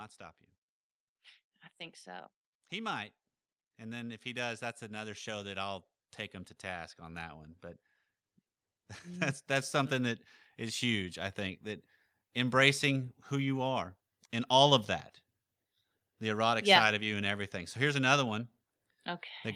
not stop you. I think so. He might. And then if he does, that's another show that I'll take him to task on that one. But mm. that's that's something that is huge, I think, that embracing who you are and all of that. The erotic yeah. side of you and everything. So here's another one Okay. That